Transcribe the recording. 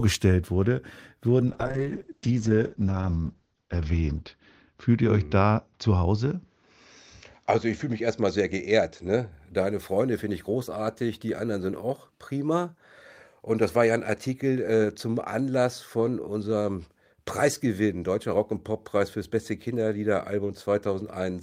vorgestellt wurde, wurden all diese Namen erwähnt. Fühlt ihr euch mhm. da zu Hause? Also ich fühle mich erstmal sehr geehrt. Ne? Deine Freunde finde ich großartig, die anderen sind auch prima. Und das war ja ein Artikel äh, zum Anlass von unserem Preisgewinn, Deutscher Rock- und Poppreis für das beste Kinderliederalbum 2021.